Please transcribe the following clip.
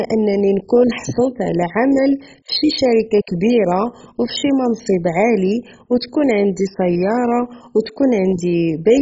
أنني نكون حصلت على عمل فشي شركة كبيرة أو فشي منصب عالي أو تكون عندي سيارة أو تكون عندي بيت